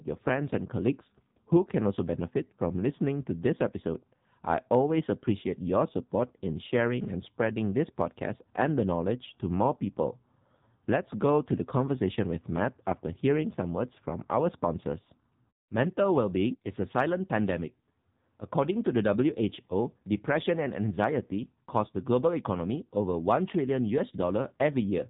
your friends and colleagues who can also benefit from listening to this episode. I always appreciate your support in sharing and spreading this podcast and the knowledge to more people. Let's go to the conversation with Matt after hearing some words from our sponsors. Mental well being is a silent pandemic. According to the WHO, depression and anxiety cost the global economy over 1 trillion US dollar every year.